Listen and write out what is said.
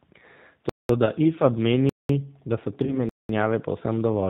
Toda Ifab meni, da so tri menjave povsem dovolj.